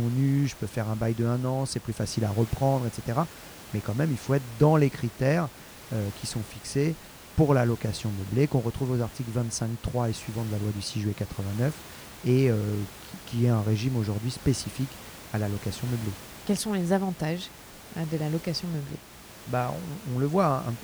nue, je peux faire un bail de un an, c'est plus facile à reprendre, etc. Mais quand même, il faut être dans les critères euh, qui sont fixés pour la location meublée, qu'on retrouve aux articles 25.3 et suivants de la loi du 6 juillet 89, et euh, qui, est un régime aujourd'hui spécifique à la location meublée. Quels sont les avantages euh, de la location meublée bah, on, le voit, hein,